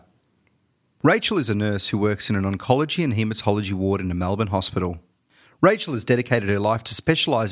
Rachel is a nurse who works in an oncology and haematology ward in a Melbourne hospital. Rachel has dedicated her life to specialising